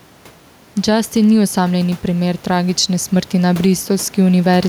Justin ni osamljeni primer tragične smrti na bristolski univerzi.